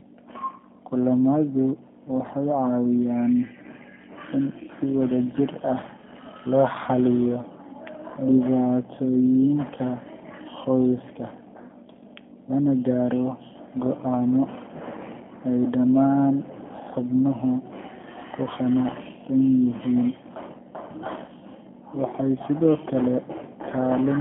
kulamadu waxay caawiyaan in si wadajir ah loo xalliyo dhibaatooyinka qoyska, lana gaaro go’aamo ay dhammaan xubnuhu ku qanacsan yihiin. Waxay sidoo kale kaalin